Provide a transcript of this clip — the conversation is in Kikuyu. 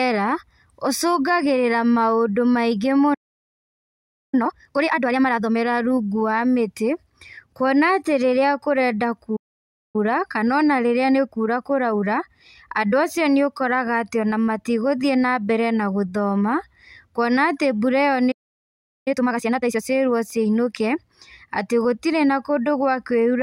rĩera ũcungagĩrĩra maũndũ maingĩ mũno, kũrĩ andũ arĩa marathomera rungu wa mĩtĩ, kuona atĩ rĩrĩa kũrenda kura, kana ona rĩrĩa nĩkura kũraura, andũ acio nĩũkoraga atĩ ona matigũthiĩ nambere na gũthoma, kuona atĩ mbura ĩyo nĩtũmaga ciana ta icio ciĩrwo ciinũke, atĩ gũtirĩ na kũndũ gwa kwĩũa